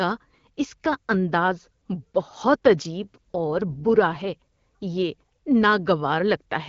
کا اس کا انداز بہت عجیب اور برا ہے، یہ ناگوار لگتا